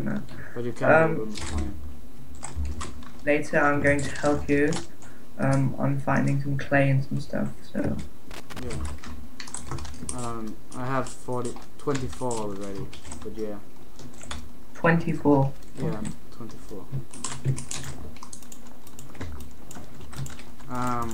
not. But you can um, build the plane. Later, I'm going to help you um, on finding some clay and some stuff. So. Yeah. Um, I have 40, 24 already, but yeah. 24. Yeah, 24.